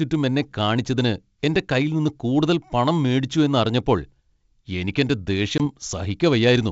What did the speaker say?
ചുറ്റും എന്നെ കാണിച്ചതിന് എന്റെ കയ്യിൽ നിന്ന് കൂടുതൽ പണം മേടിച്ചു എന്ന് അറിഞ്ഞപ്പോൾ എനിക്ക് എന്റെ ദേഷ്യം സഹിക്കവയ്യായിരുന്നു.